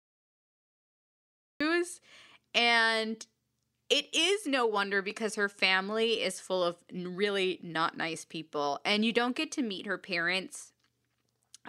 has issues. And it is no wonder because her family is full of really not nice people. And you don't get to meet her parents